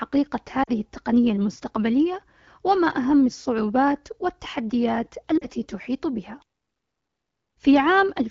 حقيقة هذه التقنية المستقبلية وما أهم الصعوبات والتحديات التي تحيط بها. في عام